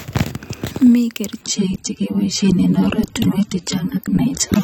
Mi kerichek chekeboishe eng oratunwek chechang ak naet neo.